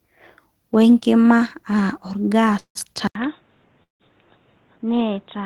wenkima aa orgas taa nee